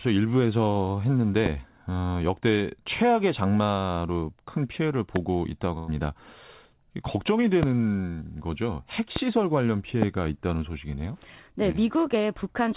일부에서 했는데 어, 역대 최악의 장마로 큰 피해를 보고 있다고 합니다. 걱정이 되는 거죠. 핵시설 관련 피해가 있다는 소식이네요. 네, 네, 미국의 북한